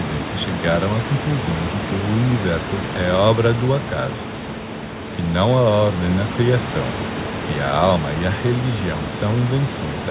dizem que chegaram à conclusão de que o universo é obra do acaso, que não há ordem na criação, que a alma e a religião são invenções a